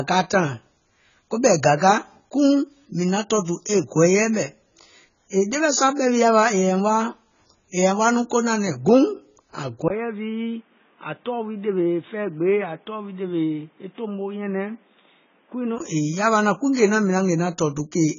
gàga town, koɓɛ̀ gàga kuŋ mìŋ naŋ tɔ̀ɔ̀tù e gɔ̀ɔ̀yɛ mɛ̀, e ɗeweɛ̀ sua ɓɛ̀ wii yaȧ wa è yàìŋ wa nɔŋ ko nɛ̀nɛ̀ŋ guùŋ ȧŋ gɔɔyɛ̀ wììì ȧŋ tɔɔ̀ wì ɗèwè fɛi gbèe ȧŋ tɔɔ̀ wì e tòmo nyɛ̀nɛŋ, kuŋ nɔŋ è yaà wa kuŋ ngèè mìŋ ngèè naȧŋ tɔ̀ɔ̀tù e kèè